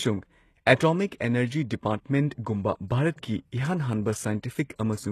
ꯑꯃꯁꯨꯡ atomic energy ꯗꯤꯄꯥꯔꯠꯃꯦꯟꯒꯨꯝꯕ ꯚꯥꯔꯠꯀꯤ ꯏꯍꯥꯟ ꯍꯥꯟꯕ ꯁꯥꯏꯟꯇꯤꯐꯤꯛ ꯑꯃꯁꯨꯡ